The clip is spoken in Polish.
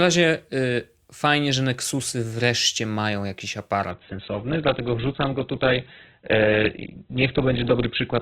razie Fajnie, że Nexusy wreszcie mają jakiś aparat sensowny, dlatego wrzucam go tutaj. E, niech to będzie dobry przykład